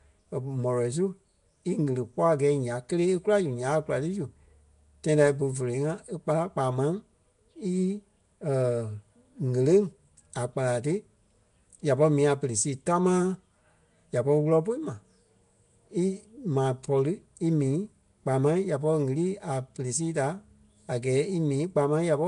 mɔlɔi su í ɣiri kpɔ a gɛɛ i ǹyai kélee kula zu. Ǹyai a kula ti zu tãi ta í bú fólo ŋa e kpala kpaa máŋ í ŋ̀éleŋ a kpala tí ya pɔri mii a pere sii tamaa. Ya pɔri wúlɔ pui ma ímaa pɔri í mii kpaa máŋ ya pɔri ɣili a pere sii da a gɛɛ í mii kpaa máŋ ya